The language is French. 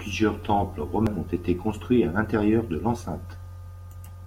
Plusieurs temples remarquables ont été construits à l'intérieur de l'enceinte.